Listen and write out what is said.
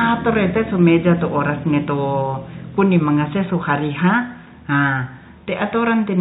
mangaturete su meja tu oras neto puning mangase su hari h ha te atoran te